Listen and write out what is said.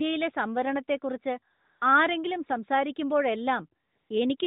ഇന്ത്യയിലെ സംവരണത്തെക്കുറിച്ച് ആരെങ്കിലും സംസാരിക്കുമ്പോഴെല്ലാം എനിക്ക്